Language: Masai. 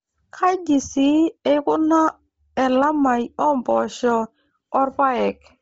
Kaji sii eukuna elamai oo mpoosho o rpayek.